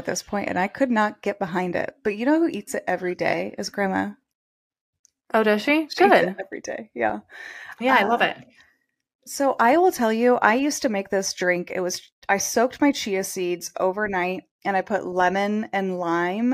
at this point, and I could not get behind it. But you know who eats it every day is grandma. Oh, does she? she Good. every day. Yeah. Yeah, uh, I love um, it. So I will tell you, I used to make this drink. It was I soaked my chia seeds overnight and I put lemon and lime